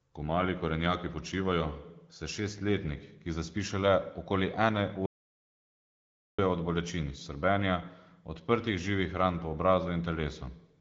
Ko mali korenjaki počivajo, se šestletnik, ki zaspi šele okoli ene zbuja od bolečin, srbenja, odprtih, živih ran po obrazu in telesu.